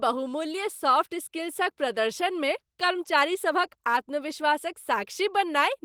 बहुमूल्य सॉफ्ट स्किल्सक प्रदर्शनमे कर्मचारीसभक आत्मविश्वासक साक्षी बननाय